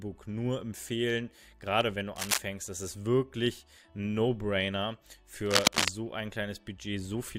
E-Book nur empfehlen, gerade wenn du anfängst. Das ist wirklich ein No-Brainer für so ein kleines Budget, so viel